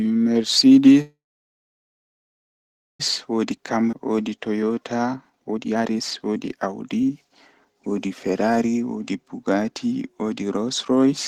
Windooji haa babal kugal am guda didi.